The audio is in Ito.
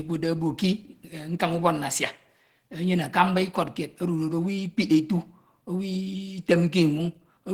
ekudde Boki ñkañ ubọk nnasia. Enyene akamba Ikod kied odude do, owu Ikpihe etu, owu, etemke Inwoñ, owu